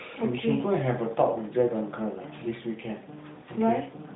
you should go and have a talk with jack uncle lah this weekend okay